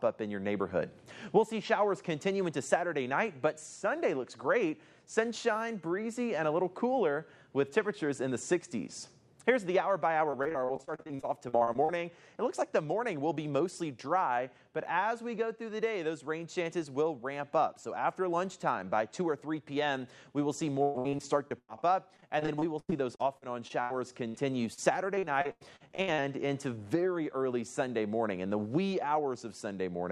up in your neighborhood. We'll see showers showers continue into Saturday night, but Sunday looks great. Sunshine, breezy, and a little cooler with temperatures in the 60s. Here's the hour by hour radar. We'll start things off tomorrow morning. It looks like the morning will be mostly dry, but as we go through the day, those rain chances will ramp up. So after lunchtime by 2 or 3 p.m., we will see more rain start to pop up, and then we will see those off and on showers continue Saturday night and into very early Sunday morning in the wee hours of Sunday morning.